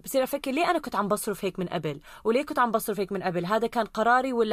بصير افكر ليه انا كنت عم بصرف هيك من قبل وليه كنت عم بصرف هيك من قبل هذا كان قراري ولا